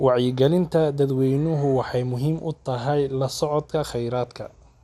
Wacyigelinta dadweynuhu waxay muhiim u tahay la socodka kheyraadka.